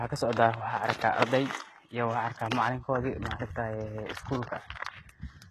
waxaa kasocdaa, waxaan arkaa ardeey iyo macalinkoodi,